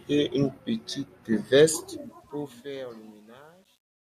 acheté une petite veste pour faire le ménage ?